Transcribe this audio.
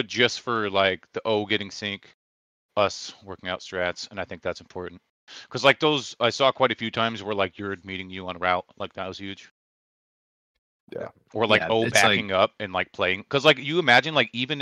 just for like the O oh, getting sync, us working out strats, and I think that's important. Because like those, I saw quite a few times where like you're meeting you on route, like that was huge. Yeah. Or like yeah, O backing like... up and like playing because like you imagine like even